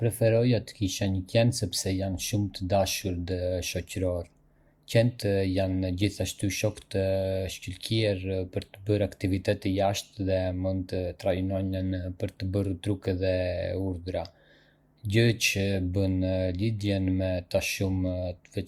preferoja të kisha një qen sepse janë shumë të dashur dhe shoqërorë. Qentë janë gjithashtu shokë të shkëlqyer për të bërë aktivitete jashtë dhe mund të trajnohen për të bërë truke dhe urdhra, gjë që e bën lidhjen me ta shumë të